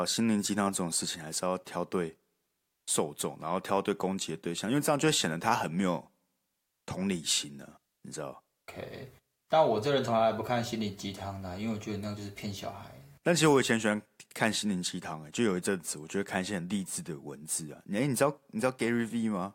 心灵鸡汤这种事情还是要挑对。受众，然后挑对攻击的对象，因为这样就会显得他很没有同理心了，你知道 o k 但我这人从来不看心灵鸡汤的，因为我觉得那个就是骗小孩。但其实我以前喜欢看心灵鸡汤，哎，就有一阵子，我就会看一些很励志的文字啊。哎，你知道你知道 Gary V 吗？